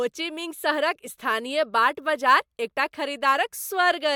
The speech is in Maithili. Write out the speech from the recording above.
ची मिन्ह सहरक स्थानीय बाट बजार एकटा खरीदारक स्वर्ग